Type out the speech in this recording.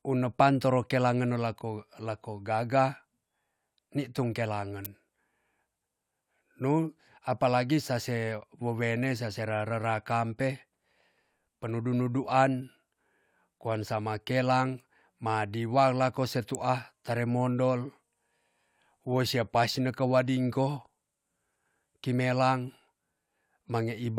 u nepan toro kelange no lako lako gaga nitung kelangen nu apalagi sa se wowene sase rare ra kampe penudu nuduan koan sama kelang ma diwang lako se tua tare mondol wo sya pasi neke wading ko kimelang mange